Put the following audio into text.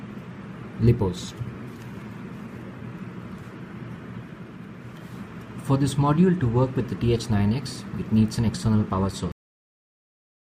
lipos For this module to work with the TH9X, it needs an external power source.